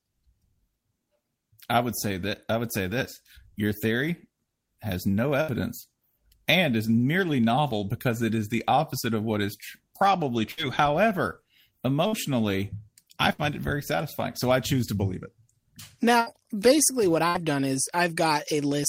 I would say that I would say this. Your theory has no evidence and is merely novel because it is the opposite of what is tr- probably true. However, emotionally, I find it very satisfying. So I choose to believe it. Now, basically, what I've done is I've got a list